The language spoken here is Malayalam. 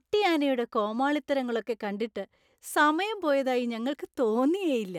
കുട്ടിയാനയുടെ കോമാളിത്തരങ്ങളൊക്കെ കണ്ടിട്ട് സമയം പോയതായി ഞങ്ങൾക്ക് തോന്നിയേയില്ല.